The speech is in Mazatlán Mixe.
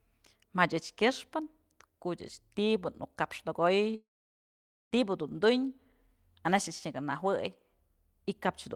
Madyëch këxpën ku'uch ti'ibë nuk kapx tëko'oy ti'ibë dun tunyë anaxëch nyëkë nëjuëy y kapch dun